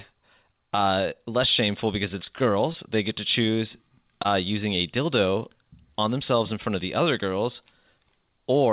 uh, less shameful because it's girls. They get to choose uh, using a dildo on themselves in front of the other girls, or